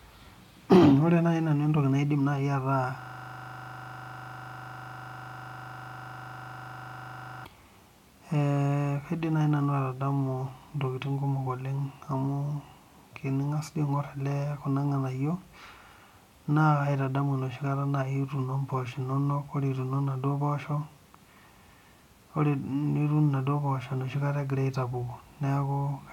Ore naaji nanu entoki naidim ataa kaindim ataa kadamu ntokitin kumok amu tengas aing'or Kuna anayio naa kaitadamu enoshi kata etuno mboshok enono nitum enoshi kataa egira atapuki neeku